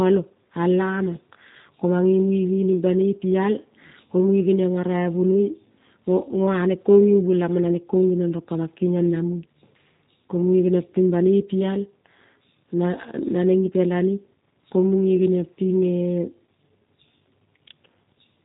noalo al laman ko mane mune ninin banoi pial ko mune genion a raibenoi noan kon neuon lamon nanen ko genion ron kaman kenion kon namune. Ko mune banoi pial nanen ipelane ko mune genion pine